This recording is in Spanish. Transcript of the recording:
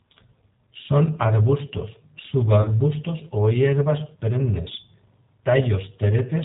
Son arbustos, subarbustos o hierbas perennes, tallos teretes;